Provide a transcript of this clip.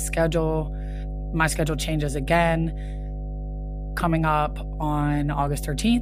schedule. My schedule changes again coming up on August 13th.